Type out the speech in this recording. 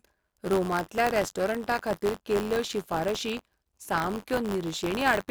रोमांतल्या रेस्टॉरंटांखातीर केल्ल्यो शिफारशी सामक्यो निरशेणी हाडपी